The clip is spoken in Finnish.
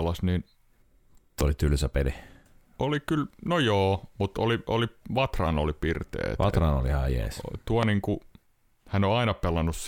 pelasi, niin... Tuo oli tylsä peli. Oli kyllä, no joo, mutta oli, oli, Vatran oli pirteet. Vatran oli ihan jees. Tuo niinku, hän on aina pelannut